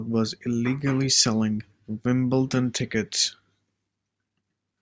was illegally selling Wimbledon tickets